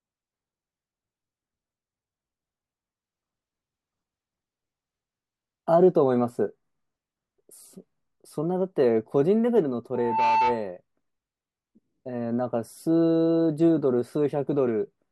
あると思います。そ、そんなだって個人レベルのトレーダーで、えーなんか数十ドル、数百ドル